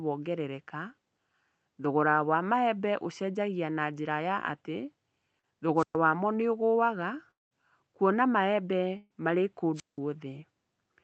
wongerereka, thogora wa maembe ũcenjagia na njĩra ya atĩ, thogora wamo nĩ ũgũaga, kuona maembe marĩ kũndũ guothe.